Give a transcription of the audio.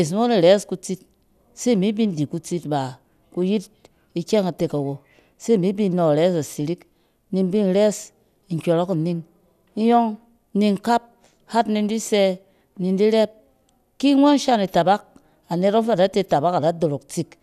mo ni rɛs kutsit se mi bind di kutsit ba kuyet ikyɛng itek awo, se mi bin nↄ rɛs asirik, ni in bin rɛs nkyↄrↄk ining inyↄng. nin kap har ni in di sɛ ni in di rɛp. ki ngↄn shan itabak, anet ↄng fɛ da te itabak ada dorok tsik